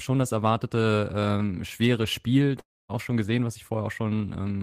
schon das erwartete ähm, schwere Spiel auch schon gesehen, was ich vorher auch schon ähm,